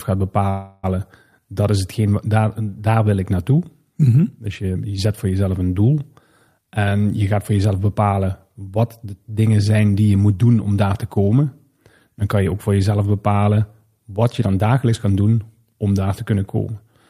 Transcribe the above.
gaat bepalen, dat is hetgeen, daar, daar wil ik naartoe. Mm Dus je, je zet voor jezelf een doel. En je gaat voor jezelf bepalen wat de dingen zijn die je moet doen om daar te komen. Dan kan je ook voor jezelf bepalen wat je dan dagelijks kan doen om daar te kunnen komen.